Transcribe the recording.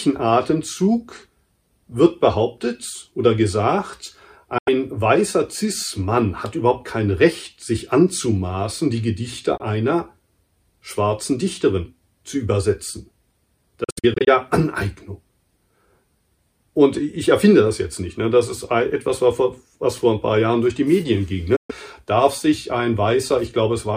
Atemzug wird behauptet oder gesagt, ein weißer Cis-Mann hat überhaupt kein Recht, sich anzumaßen, die Gedichte einer schwarzen Dichterin zu übersetzen. Das wäre ja Aneignung. Und ich erfinde das jetzt nicht. Ne? Das ist etwas, was vor ein paar Jahren durch die Medien ging. Ne? Darf sich ein Weißer, ich glaube es war